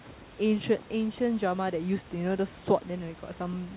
ancient ancient drama that used you know those sword then they got some